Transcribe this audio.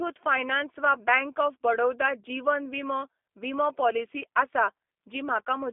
finance वा bank of Baroda जिवन विमो विमो पॉलिसी आसा जी म्हाका म्हज्या